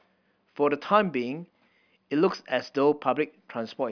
for the time being it looks as though public transport is